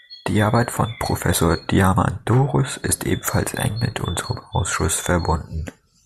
Die Arbeit von Professor Diamandouros ist ebenfalls eng mit unserem Ausschuss verbunden.